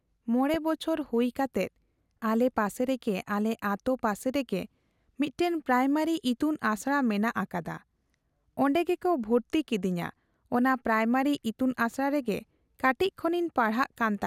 ᱢᱚᱲᱮ ᱵᱚᱪᱷᱚᱨ ᱦᱩᱭ ᱠᱟᱛᱮᱫ ᱟᱞᱮ ᱯᱟᱥᱮ ᱨᱮᱜᱮ ᱟᱞᱮ ᱟᱛᱳ ᱯᱟᱥᱮᱨᱮᱜᱮ ᱢᱤᱫᱴᱮᱱ ᱯᱨᱟᱭᱢᱟᱨᱤ ᱤᱛᱩᱱ ᱟᱥᱲᱟ ᱢᱮᱱᱟᱜ ᱟᱠᱟᱫᱟ ᱚᱸᱰᱮ ᱚᱸᱰᱮ ᱜᱮᱠᱚ ᱵᱷᱚᱨᱛᱤ ᱠᱮᱫᱤᱧᱟ ᱚᱱᱟ ᱯᱨᱟᱭᱢᱟᱨᱤ ᱤᱛᱩᱱ ᱟᱥᱲᱟ ᱨᱮᱜᱮ ᱠᱟᱹᱴᱤᱡ ᱠᱷᱚᱱᱤᱧ ᱯᱟᱲᱦᱟᱜ